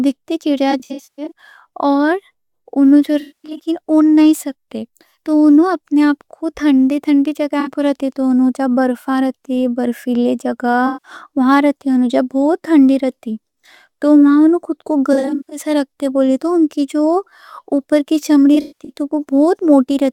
چڑیا جیسے، اور انہوں اُڑ نئی سکتے۔ تو انہوں ٹھنڈی ٹھنڈی جگہ پر رہتے، جہاں برف رہتی، برفیلی جگہ بہت ٹھنڈی رہتی۔ تو وہاں انہوں خود کو گرم کیسے رکھتے بولے تو، ان کی اوپر کی چمڑی بہت موٹی